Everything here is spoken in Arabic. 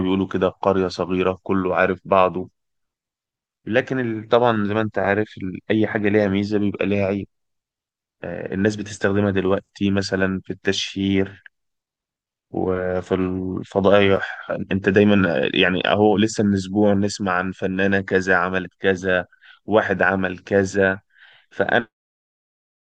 بيقولوا كده قريه صغيره كله عارف بعضه لكن ال- طبعا زي ما انت عارف ال- اي حاجه ليها ميزه بيبقى ليها عيب آه، الناس بتستخدمها دلوقتي مثلا في التشهير وفي الفضائح انت دايما يعني اهو لسه من اسبوع نسمع عن فنانه كذا عملت كذا واحد عمل كذا فانا